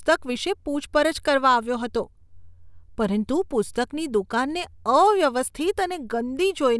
પુસ્તક વિશે પૂછપરછ કરવા આવ્યો હતો પરંતુ પુસ્તકની દુકાનને અવ્યવસ્થિત અને ગંદી જોઈને